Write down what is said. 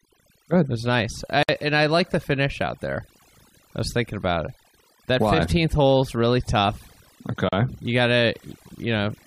Good. It was nice. I, and I like the finish out there. I was thinking about it. That fifteenth 15th hole's really tough. Okay. You got to, you know,